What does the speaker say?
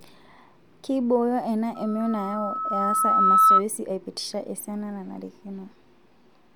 Keibooyo ena emion nayau easa emasoesi aipitisha esiana nanarikino.